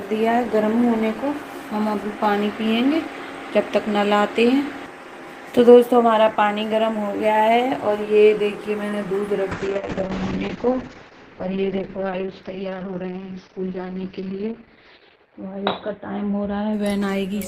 दिया है गर्म होने को हम अभी पानी पियेंगे जब तक न लाते हैं तो दोस्तों हमारा पानी गर्म हो गया है और ये देखिए मैंने दूध रख दिया है गर्म होने को और ये देखो आयुष तैयार हो रहे हैं स्कूल जाने के लिए तो आयुष का टाइम हो रहा है वैन आएगी